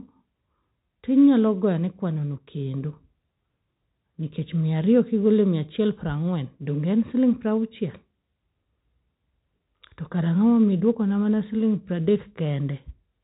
tinyalo goaene kwanono kendo, nikech miario kigole miachiel prang'wen donge en siling' prauchiel? To kara ang'omomio iduokona mana siling' pradek kende?